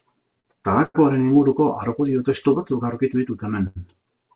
Tabakoaren inguruko argudio testu batzuk aurkitu ditut hemen.